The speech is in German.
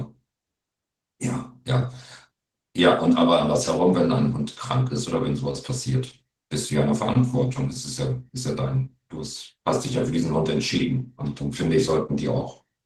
ja, ja. Ja, und aber andersherum, wenn ein Hund krank ist oder wenn sowas passiert, bist du ja in der Verantwortung. Es ist ja, ist ja dein, du hast hast dich ja für diesen Hund entschieden. Und dann finde ich, sollten die auch,